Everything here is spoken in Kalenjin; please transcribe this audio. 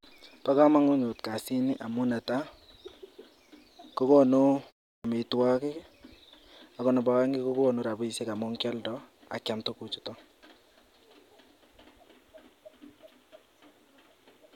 bo kamanut kasini amu netai kokonu amitwogik ak nebo aeng kokonu faida amu kioldoi ak keamtuguk chuto